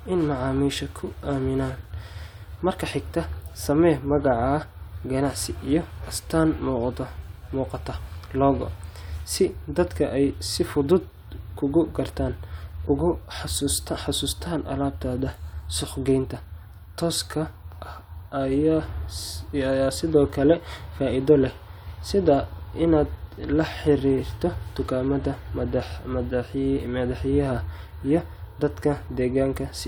in macaamiishu ku aaminaan. Marka xigta, samee magaca ganacsi iyo astaan muuqata logo si dadka ay si fudud kuugu gartaan, uguna xasuustaan alaabtaada. Suuq-geynta tooska ah ayaa sidoo kale faa’iido leh, sida inaad la xiriirto dukaamada, maqaaxiyaha, iyo dadka deegaanka si